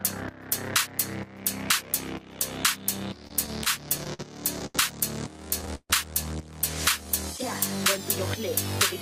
your clip. Nigga,